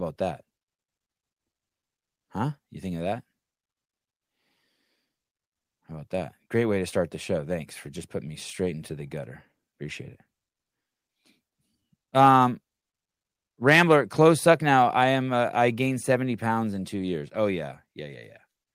about that? Huh? You think of that? How about that? Great way to start the show. Thanks for just putting me straight into the gutter. Appreciate it. Um, Rambler, close suck now. I am. Uh, I gained seventy pounds in two years. Oh yeah, yeah, yeah, yeah.